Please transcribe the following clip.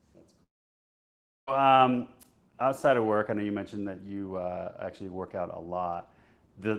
that's um, outside of work, I know you mentioned that you uh, actually work out a lot. Th-